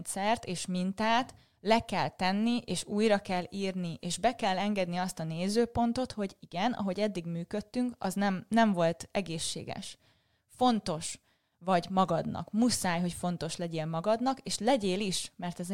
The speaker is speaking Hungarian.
és mintát le kell tenni, és újra kell írni, és be kell engedni azt a nézőpontot, hogy igen, ahogy eddig működtünk, az nem, nem volt egészséges. Fontos vagy magadnak. Muszáj, hogy fontos legyél magadnak, és legyél is, mert ez